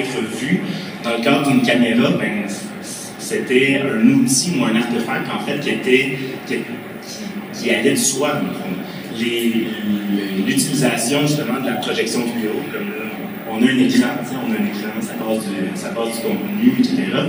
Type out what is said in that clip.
être vu, dans le cadre d'une caméra, ben, c'était un outil ou un artefact en fait qui était qui, allait de soi. L'utilisation justement de la projection vidéo, comme on a un écran, on a un écran, ça passe du, ça du contenu, etc.